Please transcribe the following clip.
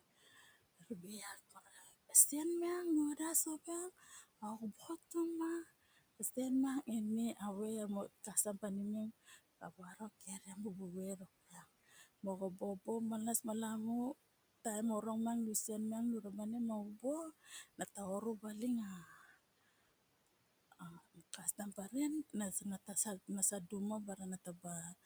ribe yak bara sien miang nu vadas ping a uk bo tung ma se ma a way mo kastam tanimem ka barok kere mubu ver opa ne moxo bobo malas sanimu taem orong ma nu sen mang nu raba ne ma uk bo ta oru baling a kastam paren nasa duxuma bara ba